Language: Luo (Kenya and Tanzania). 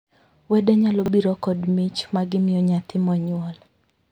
Wede nyalo biro kod mich ma gimiyo nyathi monyuol.